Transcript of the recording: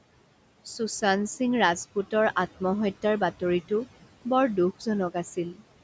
সুশান্ত সিং ৰাজপুতৰ আত্মহত্যাৰ বাতৰিটো বৰ দুখজনক আছিল।